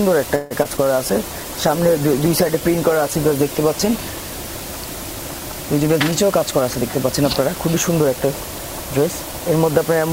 সুন্দর একটা কাজ করা আছে সামনে দুই সাইডে প্রিন্ট করা আছে ভিয়াস দেখতে পাচ্ছেন তো এই যে বেশ নিচেও কাজ করা আছে দেখতে পাচ্ছেন আপনারা খুবই সুন্দর একটা ড্রেস এর মধ্যে আপনার